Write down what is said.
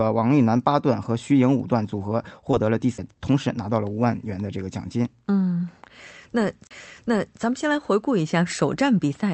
个王昱楠八段和徐颖五段组合获得了第三，同时拿到了五万元的这个奖金。嗯。那咱们先来回顾一下首战比赛